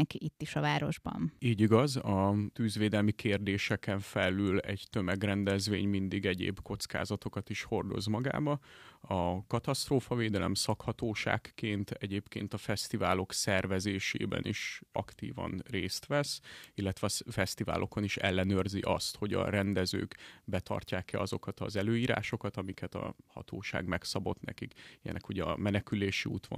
itt is a városban. Így igaz, a tűzvédelmi kérdéseken felül egy tömegrendezvény mindig egyéb kockázatokat is hordoz magát magába. A katasztrófavédelem szakhatóságként egyébként a fesztiválok szervezésében is aktívan részt vesz, illetve a fesztiválokon is ellenőrzi azt, hogy a rendezők betartják-e azokat az előírásokat, amiket a hatóság megszabott nekik. Ilyenek ugye a menekülési